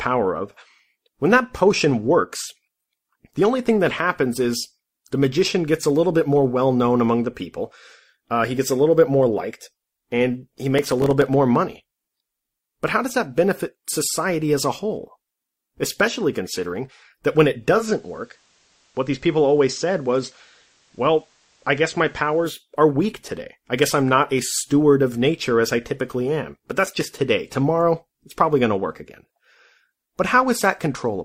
power of. When that potion works, the only thing that happens is the magician gets a little bit more well known among the people, uh, he gets a little bit more liked and he makes a little bit more money. But how does that benefit society as a whole? Especially considering that when it doesn't work, what these people always said was, well, I guess my powers are weak today. I guess I'm not a steward of nature as I typically am. But that's just today. Tomorrow, it's probably going to work again. But how is that controllable?